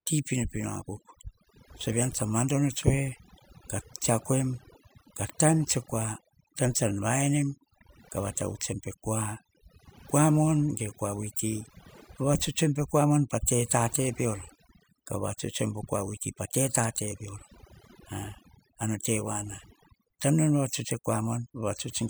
ti pinopino akuk. Sove an tsa madodo tsoe, ka tsiako em. Taim tsan va en em. Ka vatavuts pe kua, kua vuiti ga, kua mon vavatuts em po kua mom pa tate peor. Ka vavatuts em po kua vuiti, pa teta peor a no te voana. Taim nan vavatuts ei kua man, vavatsuts